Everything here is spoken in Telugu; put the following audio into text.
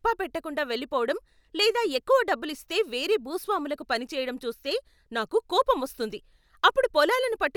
చెప్పాపెట్టకుండా వెళ్లిపోవడం లేదా ఎక్కువ డబ్బులిస్తే వేరే భూస్వాములకు పని చేయడం చూస్తే నాకు కోపం వస్తుంది. అప్పుడు పొలాలను